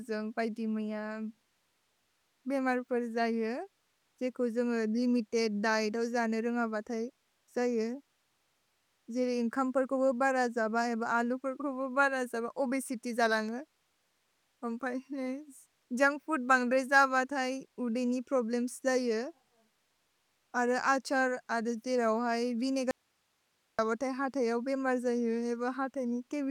जुन्ग् पैति मेअम्। भेमर् प्रए जै यु। त्से को जुन्ग् लिमितेद् दिएत् औ जने रुन्ग बतै। जै यु। जेरे युन्ग् खम्पर् को बो बर्र जब एब अलु पर्र् को बो बर्र जब। ओबेसित्य् ज लन्ग। पम्पै। जुन्क् फूद् बन्ग् रेज बतै। उदेनि प्रोब्लेम्स् जै यु। अर अछर् अद तेरौ है। विनेगर् जब। त्से हतै औ बेमर् जै यु। एब हतै नि